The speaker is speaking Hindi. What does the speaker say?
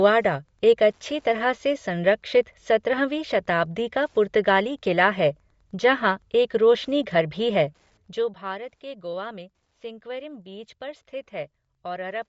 अगुआडा एक अच्छी तरह से संरक्षित सत्रहवीं शताब्दी का पुर्तगाली किला है, जहाँ एक रोशनीघर भी है, जो भारत के गोवा में सिंक्वेरीम बीच पर स्थित है और अरब